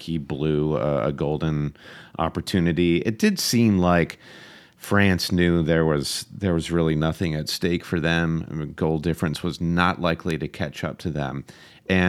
He blew a, a golden opportunity. It did seem like France knew there was there was really nothing at stake for them. goal difference was not likely to catch up to them, and